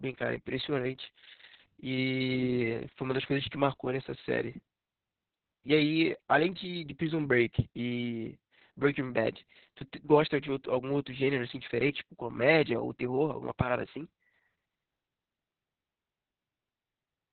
bem, cara. Impressionante. E foi uma das coisas que marcou nessa série. E aí, além de, de Prison Break e Breaking Bad, tu te- gosta de outro- algum outro gênero, assim, diferente? Tipo comédia ou terror? Alguma parada assim?